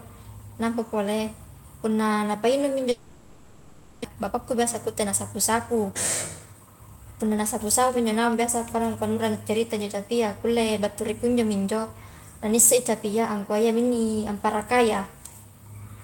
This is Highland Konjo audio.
napa pole punna napainungmi injo bapakku kutte nasapu-nasapu punna nasapu-sapu injo naung biasa pada naurang carita injo capia, kulle battu ri kunjomi injo na nisse i capia angkua iyami inni amparakai a.